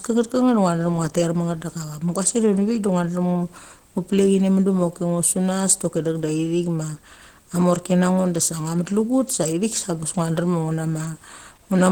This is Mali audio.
keng uget keng nget de ngua drem ngua ter meng nget da mugas ina vini vik de ngua drem ngu plek thini mudu choki ngu sunas doki deng da thaik ma, amorki na ngo da sa ngua met lugut sa thaik sa abes ngua drem nguna ma